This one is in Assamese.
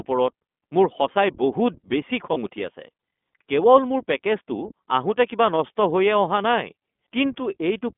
ওপৰত মোৰ সঁচাই বহুত বেছি খং উঠি আছে। কেৱল মোৰ পেকেজটো আহোঁতে কিবা নষ্ট হৈয়ে অহা নাই কিন্তু এইটো